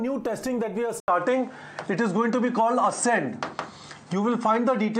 new testing that we are starting. It is going to be called Ascend. You will find the details